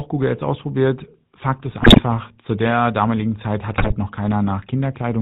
auch Google jetzt ausprobiert. Fakt ist einfach, zu der damaligen Zeit hat halt noch keiner nach Kinderkleidung